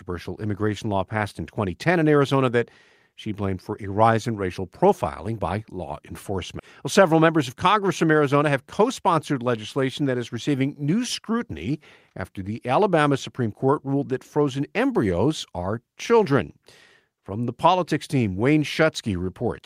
controversial immigration law passed in 2010 in Arizona that she blamed for a rise in racial profiling by law enforcement. Well, several members of Congress from Arizona have co sponsored legislation that is receiving new scrutiny after the Alabama Supreme Court ruled that frozen embryos are children. From the politics team, Wayne Schutsky reports.